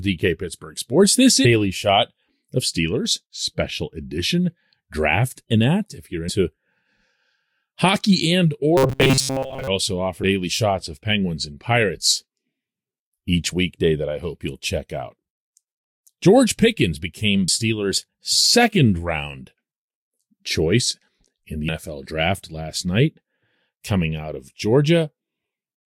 DK Pittsburgh Sports. This Daily Shot of Steelers Special Edition Draft and At. If you're into hockey and or baseball, I also offer daily shots of Penguins and Pirates each weekday that I hope you'll check out. George Pickens became the Steelers' second round choice in the NFL draft last night, coming out of Georgia.